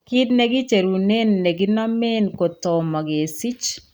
Kiit nekicherunen nekinomen kotoma kesich